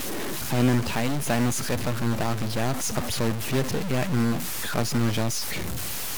Einen Teil seines Referendariats absolvierte er in Krasnojarsk.